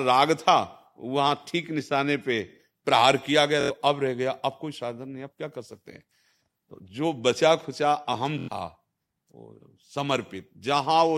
राग था वहां ठीक निशाने पे प्रहार किया गया तो अब रह गया अब कोई साधन नहीं अब क्या कर सकते हैं तो जो बचा खुचा अहम था वो समर्पित जहां वो